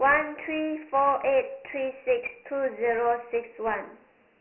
one three four eight three six two zero six one